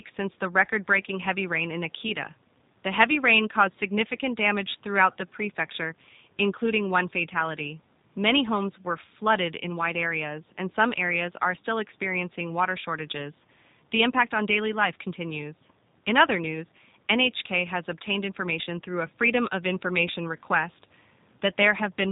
since the record breaking heavy rain in Akita. The heavy rain caused significant damage throughout the prefecture, including one fatality. Many homes were flooded in wide areas, and some areas are still experiencing water shortages. The impact on daily life continues. In other news, NHK has obtained information through a Freedom of Information request that there have been